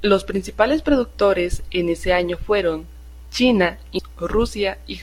Los principales productores en ese año fueron China, Rusia y